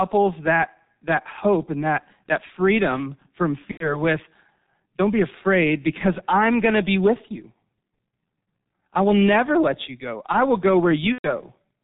couples that, that hope and that, that freedom from fear with, Don't be afraid because I'm going to be with you. I will never let you go. I will go where you go.